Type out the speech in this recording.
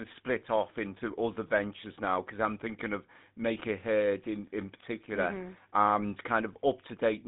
of split off into other ventures now, because I'm thinking of Make It Heard in in particular, mm-hmm. and kind of up to date